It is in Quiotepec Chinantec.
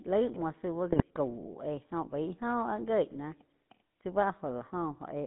laig úo si báh gá cau éh go baíh óh áh gíes náh tsi báh óho láh gó óh éh